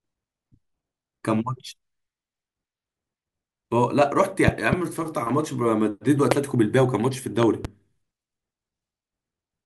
كان ماتش اه لا رحت يا يا عم اتفرجت على ماتش مدريد واتلتيكو بالباو كان ماتش في الدوري